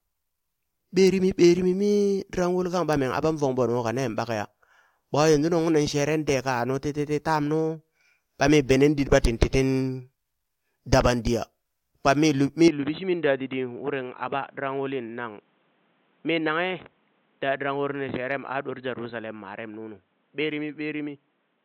ɓeri- mi ɓeri- mi mi ɗrangwul kang min aɓan vong ɓo noo ka nen ɓakeya? ɓawa yanzu nunghung nin sheren dee ka a nuu ti titi taam nu! ɓa min benen dit ba tin ti tin daɓan diya? kpap mi lub mi lubi shimi daa didɗi wurin aɓa ɗrangwulli nang, mi nanghe da ɗrangwulli ni sherem a ɗore Jerusalem marem nunu ɓeri- mi ɓeri- mi